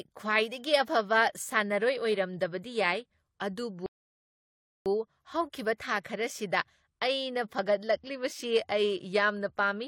ꯈ꯭ꯋꯥꯏꯗꯒꯤ ꯑꯐꯕ ꯁꯥꯟꯅꯔꯣꯏ ꯑꯣꯏꯔꯝꯗꯕꯗꯤ ꯌꯥꯏ ꯑꯗꯨꯕꯨ ꯍꯧꯈꯤꯕ ꯊꯥ ꯈꯔꯁꯤꯗ ꯑꯩꯅ ꯐꯒꯠꯂꯛꯂꯤꯕꯁꯤ ꯑꯩ ꯌꯥꯝꯅ ꯄꯥꯝꯃꯤ ꯫